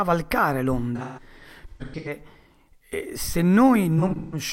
cavalcare l'onda, perché eh, se noi non